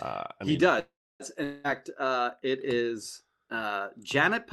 uh, I mean, he does. In fact, uh, it is uh, Janet